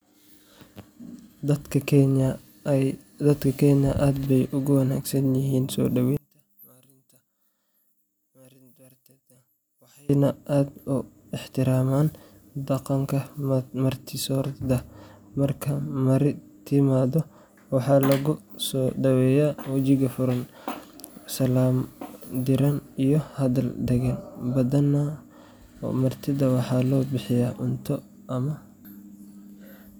Dadka Kenya aad bay ugu wanaagsan yihiin soo dhoweynta martida, waxayna aad u ixtiraamaan dhaqanka martisoorida. Marka marti timaado, waxaa lagu soo dhaweeyaa wejiga furan, salaam diiran iyo hadal deggan. Badanaa, martida waxaa loo bixiyaa cunto ama